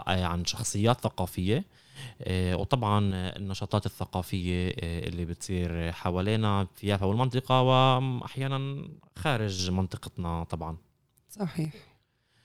عن شخصيات ثقافيه وطبعا النشاطات الثقافيه اللي بتصير حوالينا في يافا والمنطقه واحيانا خارج منطقتنا طبعا صحيح